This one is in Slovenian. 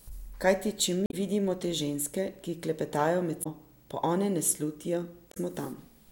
Kajti če mi vidimo te ženske, ki klepetajo med pa one ne slutijo, smo tam.